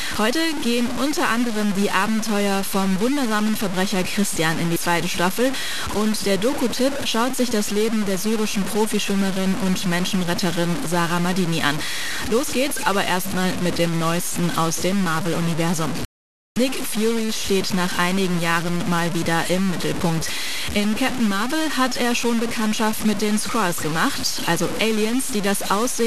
Heute gehen unter anderem die Abenteuer vom wundersamen Verbrecher Christian in die zweite Staffel und der Doku-Tipp schaut sich das Leben der syrischen Profischwimmerin und Menschenretterin Sarah Madini an. Los geht's aber erstmal mit dem Neuesten aus dem Marvel-Universum. Nick Fury steht nach einigen Jahren mal wieder im Mittelpunkt. In Captain Marvel hat er schon Bekanntschaft mit den Skrulls gemacht, also Aliens, die das Aussehen